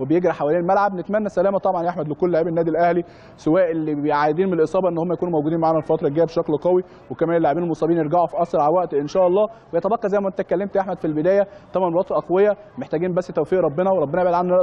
وبيجري حوالين الملعب نتمنى سلامه طبعا يا احمد لكل لاعبي النادي الاهلي سواء اللي بيعادين من الاصابه ان هم يكونوا موجودين معانا الفتره الجايه بشكل قوي وكمان اللاعبين المصابين يرجعوا في اسرع وقت ان شاء الله ويتبقى زي ما انت اتكلمت يا احمد في البدايه طبعا مباريات اقوياء محتاجين بس توفيق ربنا وربنا يبعد عنا